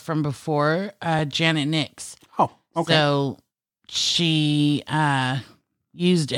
from before, uh, Janet Nix. Oh, okay. So she uh, used